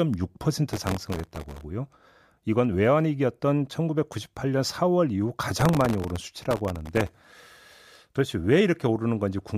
6.6% 상승을 했다고 하고요. 이건 외환위기였던 1998년 4월 이후 가장 많이 오른 수치라고 하는데 도대체 왜 이렇게 오르는 건지